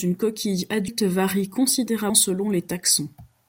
une coquille adulte varie considérablement selon les taxons.